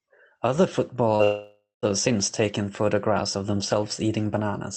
Other footballers since taken photographs of themselves eating bananas.